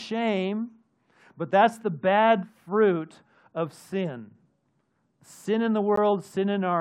shame, but that's the bad fruit of sin. Sin in the world, sin in our